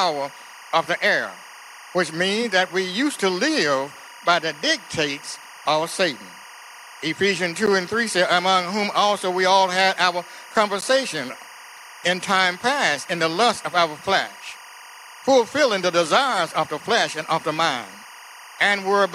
power of the air, which means that we used to live by the dictates of Satan. Ephesians 2 and 3 say, Among whom also we all had our conversation in time past in the lust of our flesh, fulfilling the desires of the flesh and of the mind, and were